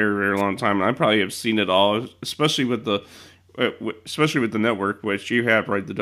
very very long time, and I probably have seen it all, especially with the uh, especially with the network which you have, right? The